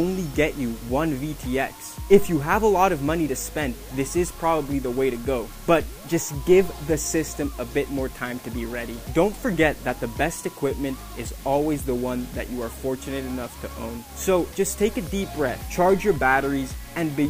only get you one VTX. If you have a lot of money to spend, this is probably the way to go, but just give the system a bit more time to be ready. Don't forget that the best equipment is always the one that you are fortunate enough to own. So just take a deep breath, charge your batteries, and